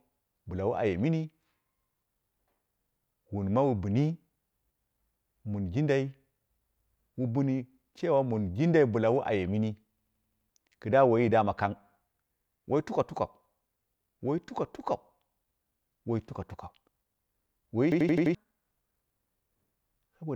bɨla wu aye mɨni, wuni ma wu ɓɨni mɨn jindai wu bɨni cewa mɨn jindai bɨla wu ayemɨni, kɨdda woiyi daman kang woi tukatukau, woi tukatukau woi tukatukau, woiyi saboda